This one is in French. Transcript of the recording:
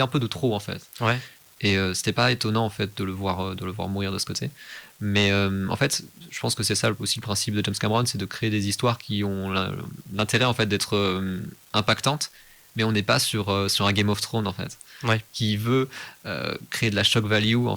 un peu de trop en fait. Ouais. Et euh, c'était pas étonnant en fait de le voir, euh, de le voir mourir de ce côté. Mais euh, en fait, je pense que c'est ça aussi le principe de James Cameron, c'est de créer des histoires qui ont l'intérêt en fait d'être impactantes, mais on n'est pas sur sur un Game of Thrones en fait, qui veut créer de la shock value en